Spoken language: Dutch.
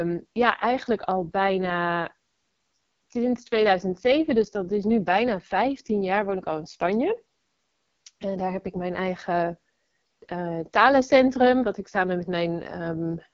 ja, eigenlijk al bijna sinds 2007, dus dat is nu bijna 15 jaar, woon ik al in Spanje. En daar heb ik mijn eigen eh, talencentrum, wat ik samen met mijn, ehm,